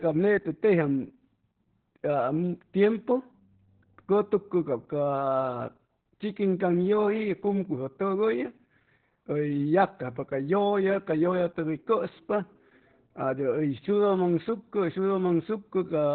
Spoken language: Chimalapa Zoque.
nete tejiam tiempu cʉtucʉ cap ca chiquin caŋ yʉji cucuyjʉ tʉgʉyʉ hʉy yaajpa ca yʉlla ca yʉllatʉg hʉy cʉspa adios hʉy shudʉmaŋsucʉ shudʉmaŋsuco ca